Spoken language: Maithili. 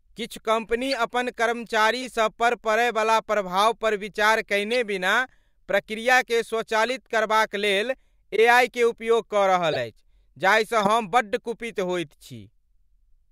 किछु कम्पनी अपन कर्मचारीसभ पर पड़यवला प्रभाव पर विचार कयने बिना प्रक्रियाकेँ स्वचालित करबाक लेल ए. आइ. क उपयोग कऽ रहल अछि जाहिसँ हम बड्ड कुपित होइत छी ।